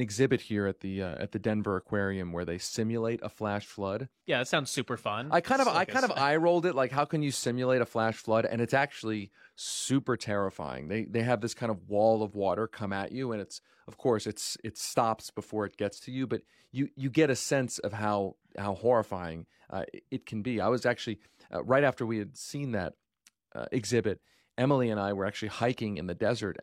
exhibit here at the uh, at the Denver Aquarium where they simulate a flash flood. Yeah, that sounds super fun. I kind of like I kind of eye rolled it like how can you simulate a flash flood and it's actually super terrifying. They they have this kind of wall of water come at you and it's of course it's it stops before it gets to you but you you get a sense of how how horrifying uh, it can be. I was actually uh, right after we had seen that uh, exhibit, Emily and I were actually hiking in the desert